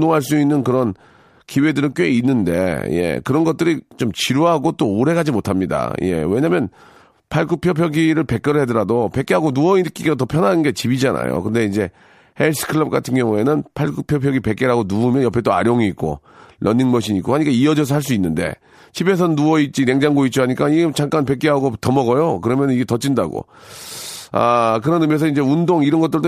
운동할 수 있는 그런 기회들은 꽤 있는데 예 그런 것들이 좀 지루하고 또 오래가지 못합니다 예 왜냐면 팔굽혀펴기를 100개를 하더라도 100개 하고 누워있기가 더 편한 게 집이잖아요 근데 이제 헬스클럽 같은 경우에는 팔굽혀펴기 100개라고 누우면 옆에 또 아령이 있고 런닝머신 있고 하니까 이어져서 할 수 있는데 집에서 누워있지 냉장고 있지 하니까 이게 잠깐 100개 하고 더 먹어요 그러면 이게 더 찐다고 아, 그런 의미에서 이제 운동 이런 것들도